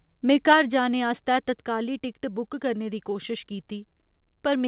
में घर जाने आस्तै तत्काली टिकट बुक करने दी कोशश कीती पर